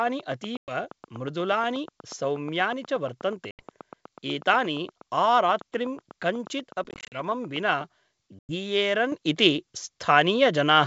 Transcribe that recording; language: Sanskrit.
अतीव मृदुलानि सौम्यानि च वर्तन्ते, एतानि आरात्रिं कञ्चिद् अपि श्रमं विना गीयेरन् इति स्थानीयजनाः